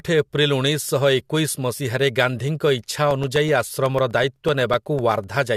ଆଠ ଏପ୍ରିଲ ଉଣେଇଶ ଶହ ଏକୋଇଶ ମସିହାରେ ଗାନ୍ଧୀଙ୍କ ଇଚ୍ଛା ଅନୁଯାୟୀ ଆଶ୍ରମର ଦାୟିତ୍ୱ ନେବାକୁ ୱାର୍ଧା